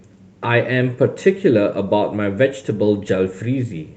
I am particular about my Vegetable Jalfrezi